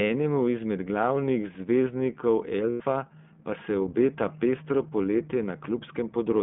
Enemu izmed glavnih zvezdnikov elfa pa se obeta pestro poletje na klubskem